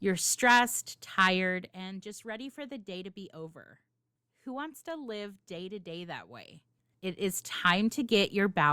You're stressed, tired, and just ready for the day to be over. Who wants to live day to day that way? It is time to get your